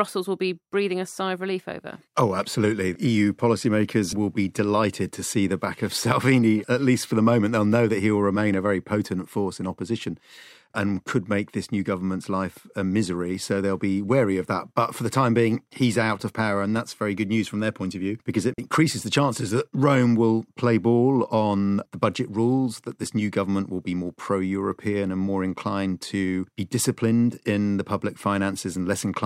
Brussels will be breathing a sigh of relief over? Oh, absolutely. EU policymakers will be delighted to see the back of Salvini, at least for the moment. They'll know that he will remain a very potent force in opposition and could make this new government's life a misery. So they'll be wary of that. But for the time being, he's out of power. And that's very good news from their point of view because it increases the chances that Rome will play ball on the budget rules, that this new government will be more pro European and more inclined to be disciplined in the public finances and less inclined